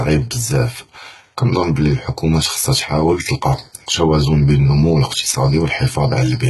סְעִיב בְּזַבַּא כּנְצַנּ בְּלִי הַמַּחְכּוּמָה חַסְכָּה תַּלְקָא תַּווַאזוּן בֵּין הַנּוּמוּ אִקְתִסַאדִי וְהִפְחַאז עַל הַבִּיְאָה,